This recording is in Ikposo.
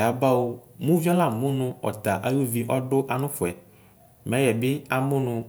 layabao mʋ ʋvi ɔla amʋ nʋ ɔta ayɔvi ɔdʋ yanofʋɛ mɛ yɛbi amonʋ